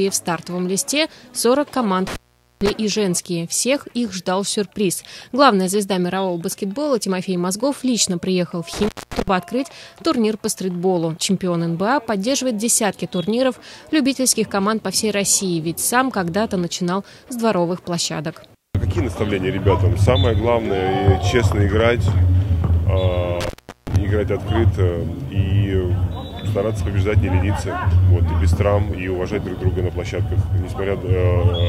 В стартовом листе 40 команд, и женские. Всех их ждал сюрприз. Главная звезда мирового баскетбола Тимофей Мозгов лично приехал в чтобы открыть турнир по стритболу. Чемпион НБА поддерживает десятки турниров любительских команд по всей России, ведь сам когда-то начинал с дворовых площадок. Какие наставления ребятам? Самое главное – честно играть, а, играть открыто и стараться побеждать, не лениться, вот, и без травм, и уважать друг друга на площадках. Несмотря на э,